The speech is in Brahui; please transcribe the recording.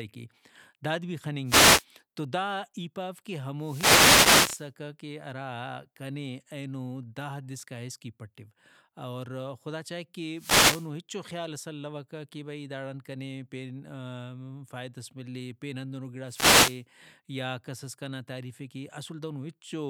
کہ داد بھی خننگہ۔ تو دا ای پاو کہ ہموہی جذبہ اسکہ کہ ہرا کنے اینو دا حد اسکا ہیس کہ ای پٹیو۔ اورخدا چاہک کہ دہنو ہچو خیال ئس الوکہ بھئی داڑان کنے پین فائدہ ئس ملے پین ہندنو گڑاس ملے یا کسس کنا تعریف ئے کےاسُل دہنو ہچو